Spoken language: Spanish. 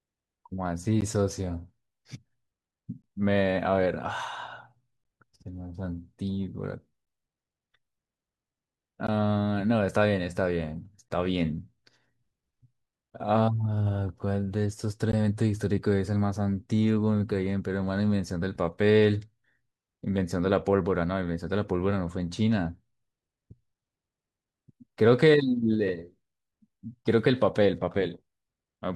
¿cómo así, socio? Me, a ver, ah, este no es antiguo. Ah, no, está bien, está bien, está bien. Ah, ¿cuál de estos tres eventos históricos es el más antiguo? Me caí en Imperio Romano, invención del papel, invención de la pólvora, no, invención de la pólvora no fue en China. Creo que el, eh, creo que el papel, papel, vamos